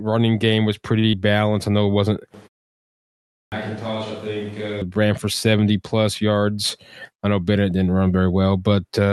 running game was pretty balanced. I know it wasn't, McIntosh. I think uh, ran for 70 plus yards. I know Bennett didn't run very well, but